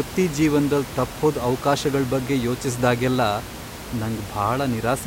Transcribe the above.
ವೃತ್ತಿ ಜೀವನ್ದಲ್ ತಪ್ಹೋದ್ ಅವ್ಕಾಶ್ಗಳ್ ಬಗ್ಗೆ ಯೋಚಿಸ್ದಾಗೆಲ್ಲ ನಂಗ್ ಭಾಳ ನಿರಾಸೆ